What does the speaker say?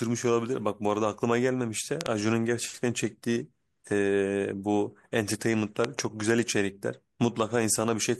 sürmüş olabilir. Bak bu arada aklıma gelmemişti. Acun'un gerçekten çektiği eee, bu entertainment'lar çok güzel içerikler. Mutlaka insana bir şey